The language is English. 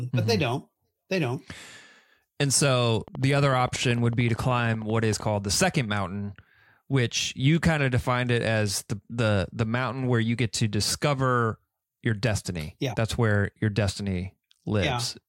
but mm-hmm. they don't. They don't. And so the other option would be to climb what is called the second mountain, which you kind of defined it as the, the the mountain where you get to discover your destiny. Yeah. That's where your destiny lives.